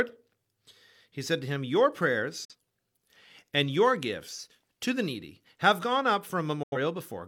He said to him, Your prayers and your gifts to the needy have gone up for a memorial before